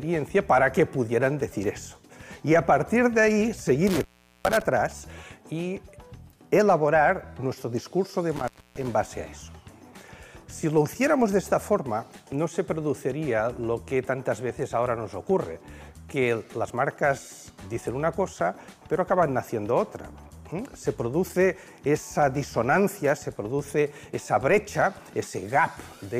experiencia para que pudieran decir eso. Y a partir de ahí, seguir atrás y elaborar nuestro discurso de en base a eso. Si lo hiciéramos de esta forma, no se produciría lo que tantas veces ahora nos ocurre, que las marcas dicen una cosa, pero acaban haciendo otra. ¿Mm? Se produce esa disonancia, se produce esa brecha, ese gap de